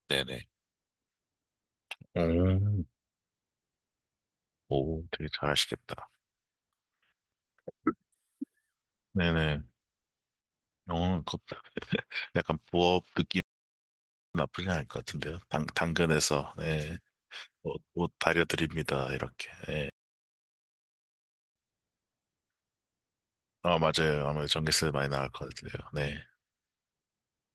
네네. 음, 오, 되게 잘하시겠다. 네네. 어, 그, 약간 부업 느낌으로 나쁘지 않을 것 같은데요. 당, 당근에서, 네, 옷, 옷 다려드립니다. 이렇게. 네. 아, 맞아요. 아무래도 전기세 많이 나갈 것 같아요. 네.